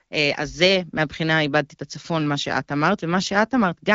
אה, אז זה, מהבחינה איבדתי את הצפון, מה שאת אמרת, ומה שאת אמרת גם,